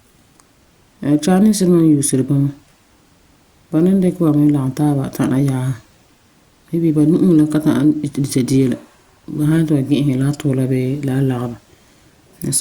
ɛ Chinese duma n usiri bama. Ba ni dikɛ ba mɛ lagum taaba tana yaasa Maybe ba nu'usi ni ka ta'am di dita dia la. Ba san yeti ba gi'isɛ la wan tula bii la lagɛ ba n